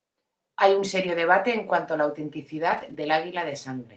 Hay un serio debate en cuanto a la autenticidad del "águila de sangre".